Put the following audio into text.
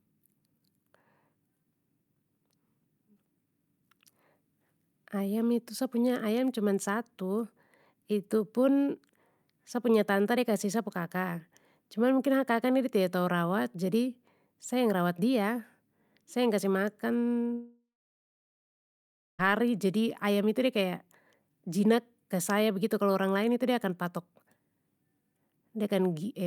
Ayam itu sa punya ayam cuma satu itu pun sa punya tanta de kasih sa pu kaka cuma mungkin ha kaka ni de tida tahu rawat jadi sa yang rawat dia, sa yang kasih makan, hari jadi ayam itu de kaya jinak ke saya begitu kalo orang lain itu de akan patok. De akan gi